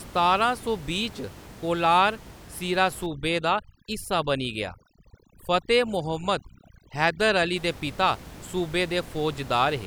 सतारां सौ बीह् च, कोलार, सीरा सूबे दा हिस्सा बनी गेआ, फतेह मुहम्मद, हैदर अली दे पिता, सूबे दे फौजदार